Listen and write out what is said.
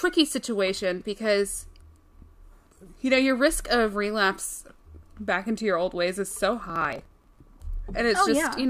tricky situation because you know your risk of relapse back into your old ways is so high, and it's oh, just yeah. you